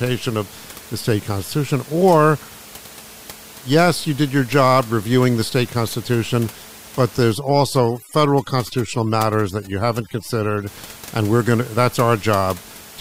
of the state constitution." Or, yes, you did your job reviewing the state constitution, but there's also federal constitutional matters that you haven't considered, and we're gonna. That's our job